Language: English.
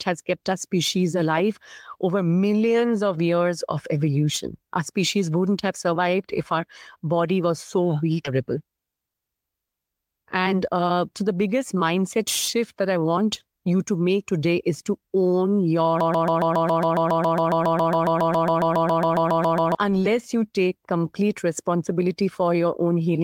It has kept our species alive over millions of years of evolution. Our species wouldn't have survived if our body was so weak vulnerable. And uh, so the biggest mindset shift that I want you to make today is to own your unless you take complete responsibility for your own healing